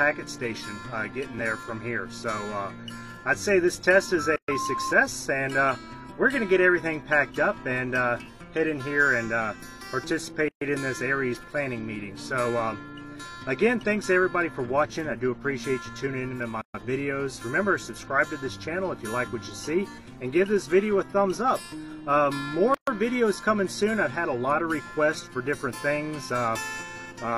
packet station uh, getting there from here. So uh, I'd say this test is a success and uh, we're going to get everything packed up and uh, head in here and uh, participate in this ARES planning meeting. So um, Again, thanks everybody for watching. I do appreciate you tuning into my videos. Remember, subscribe to this channel if you like what you see, and give this video a thumbs up. Um, more videos coming soon. I've had a lot of requests for different things. Uh, um,